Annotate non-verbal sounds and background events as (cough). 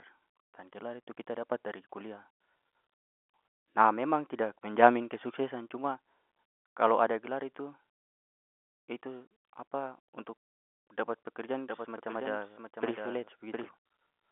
dan gelar itu kita dapat dari kuliah. Nah, memang tidak menjamin kesuksesan cuma kalau ada gelar itu itu (hesitation) untuk dapat pekerjaan tu semacam ada previlidge begitu.